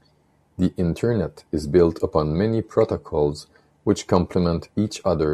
The internet is built upon many protocols which compliment each other